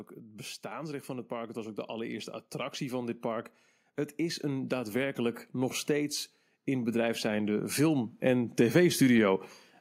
ook het bestaansrecht van het park. Het was ook de allereerste attractie van dit park. Het is een daadwerkelijk nog steeds in bedrijf zijnde film- en tv-studio.